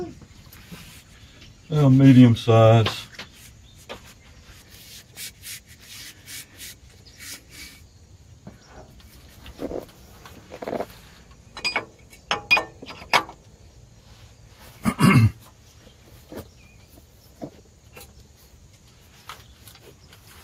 Uh, medium size